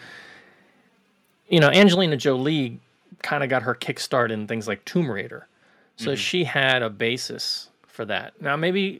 you know, Angelina Jolie kind of got her kickstart in things like Tomb Raider, so mm-hmm. she had a basis for that. Now maybe